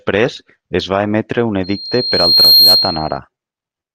després, es va emetre un edicte per al trasllat a Nara.